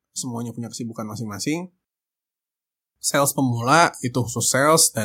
semuanya punya kesibukan masing-masing sales pemula itu khusus sales